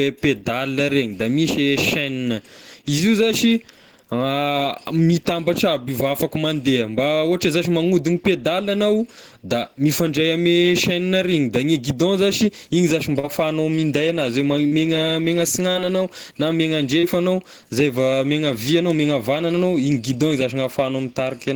hoe pedale regny, da misy chaine, izy io zashy mitambatra aby io vao afaka mandeha mba ohatra zashy magnodina pedaly agnao da mifandray ame chaine ary igny, da ny gidon zashy igny zashy mba ahafahagnao minday anazy am- miana antsinanana aho na miana andrefana aho, zay vao miana havia agnao miana havanana agnao, igny gidon e zashy ahafahagnao mitariky